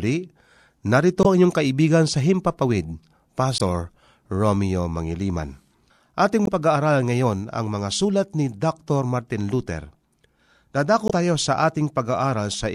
Muli, narito ang inyong kaibigan sa Himpapawid, Pastor Romeo Mangiliman. Ating pag-aaral ngayon ang mga sulat ni Dr. Martin Luther. Dadako tayo sa ating pag-aaral sa